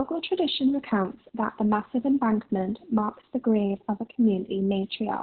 Local tradition recounts that the massive embankment marks the grave of a community matriarch.